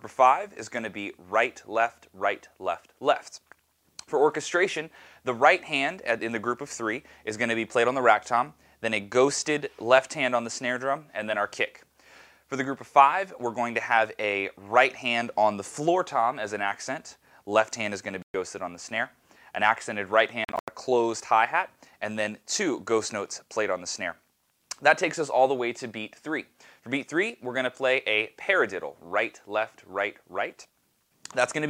of five is going to be right, left, right, left, left. For orchestration, the right hand in the group of three is going to be played on the rack tom then a ghosted left hand on the snare drum, and then our kick. For the group of five, we're going to have a right hand on the floor tom as an accent. Left hand is going to be ghosted on the snare. An accented right hand on a closed hi-hat, and then two ghost notes played on the snare. That takes us all the way to beat three. For beat three, we're going to play a paradiddle, right, left, right, right. That's going to